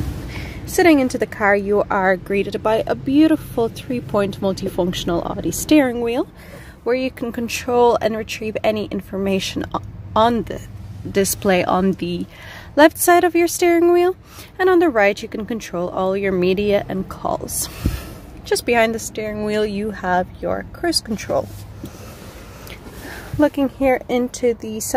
Sitting into the car, you are greeted by a beautiful three-point multifunctional Audi steering wheel where you can control and retrieve any information on the display on the left side of your steering wheel and on the right you can control all your media and calls. Just behind the steering wheel you have your cruise control. Looking here into the